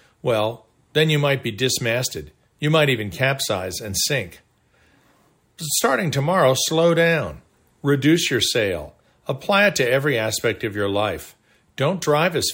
Well, then you might be dismasted. You might even capsize and sink. Starting tomorrow, slow down. Reduce your sail. Apply it to every aspect of your life. Don't drive as